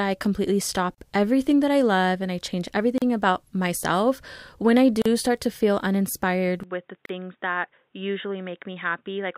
I completely stop everything that I love and I change everything about myself. When I do start to feel uninspired with the things that usually make me happy, like